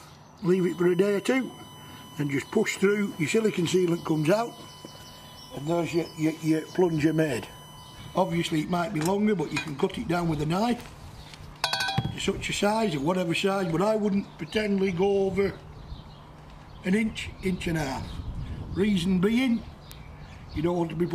Leave it for a day or two and just push through, your silicon sealant comes out and there's your, your, your plunger made. Obviously it might be longer but you can cut it down with a knife to such a size or whatever size but I wouldn't pretendly go over an inch, inch and a half. Reason being, you don't want to be